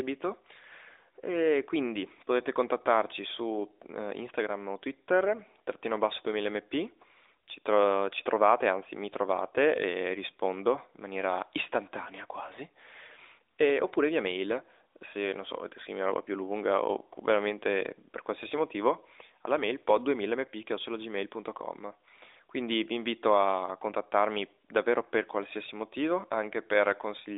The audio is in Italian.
debito. E quindi potete contattarci su eh, Instagram o Twitter, trattino basso 2000mp, ci, tro- ci trovate, anzi mi trovate e rispondo in maniera istantanea quasi, e, oppure via mail se non so, volete scrivere una roba più lunga o veramente per qualsiasi motivo, alla mail pod2000mp.gmail.com. Quindi vi invito a contattarmi davvero per qualsiasi motivo, anche per